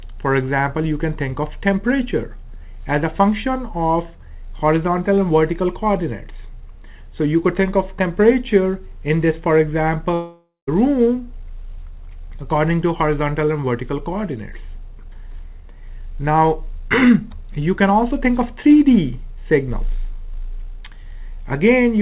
For example, you can think of temperature as a function of horizontal and vertical coordinates. So you could think of temperature in this, for example, room according to horizontal and vertical coordinates. Now, you can also think of 3D signals. Again, you